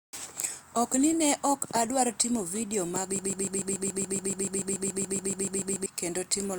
“Ok ni ne oka adwar timo vidio mag kendo timo